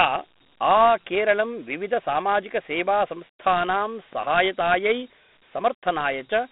आकेरलं विविधसामाजिकसेवासंस्थानां सहायतायै समर्थनाय च